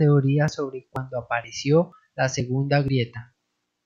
teorías sobre cuándo apareció la segunda grieta.